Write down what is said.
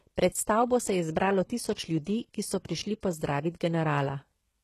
Pred stavbo se je zbralo tisoč ljudi, ki so prišli pozdravit generala.